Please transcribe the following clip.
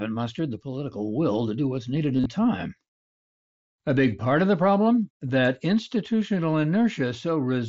mustered the political will to do what's needed in time. A big part of the problem? That institutional inertia is so